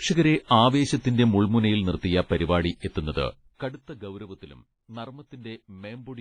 പ്രേക്ഷകരെ ആവേശത്തിന്റെ മുൾമുനയിൽ നിർത്തിയ പരിപാടി എത്തുന്നത് കടുത്ത ഗൗരവത്തിലും നർമ്മത്തിന്റെ